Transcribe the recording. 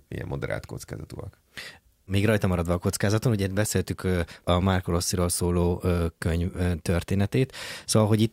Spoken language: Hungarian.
ilyen moderált kockázatúak. Még rajta maradva a kockázaton, ugye beszéltük a Marco Rossiról szóló könyv történetét, szóval, hogy itt